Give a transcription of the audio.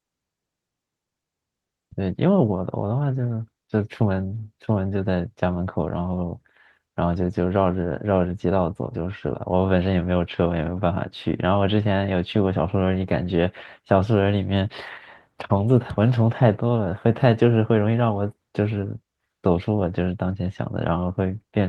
对，因为我我的话就是就出门出门就在家门口，然后然后就就绕着绕着街道走就是了。我本身也没有车，我也没有办法去。然后我之前有去过小树林里，感觉小树林里面虫子蚊虫太多了，会太就是会容易让我就是走出我就是当前想的，然后会变